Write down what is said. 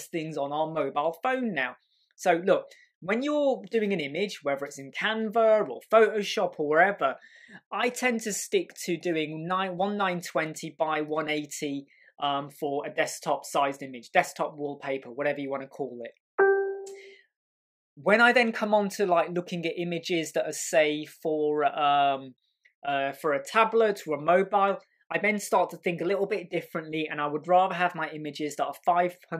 things on our mobile phone now. So, look, when you're doing an image, whether it's in Canva or Photoshop or wherever, I tend to stick to doing 9, 1920 by 180 um, for a desktop sized image, desktop wallpaper, whatever you want to call it when I then come on to like looking at images that are say for um, uh, for a tablet or a mobile, I then start to think a little bit differently and I would rather have my images that are 500